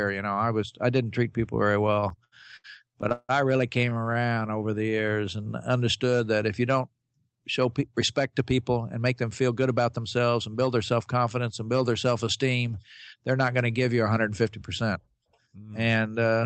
You know, I was I didn't treat people very well but I really came around over the years and understood that if you don't show pe- respect to people and make them feel good about themselves and build their self confidence and build their self esteem, they're not going to give you 150 percent. Mm. And uh,